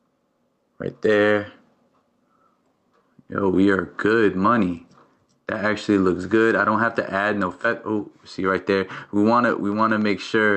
Right there. Yo, we are good money. That actually looks good. I don't have to add no fat. Oh, see right there. We want to we want to make sure